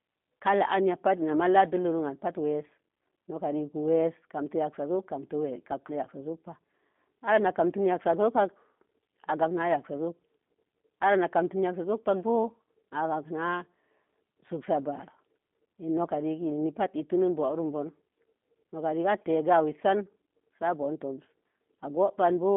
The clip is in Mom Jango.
kala'a nanyama weesə. Ina maizi laha dəllək ro'an patə weesə si noka rekə weesə si kamtə yaksa jokə kamto yaksa joki. are si na kantə yaksa joki kə a'akan nan yaksa joki-ara kantə ya sa joki ba'a boo agan na sunsa ba'ar in nok kerik ba'a intini. Bo̱o̱run boowun nok kare a'atə wesa'an sia apun tosi agon banbo̱o̱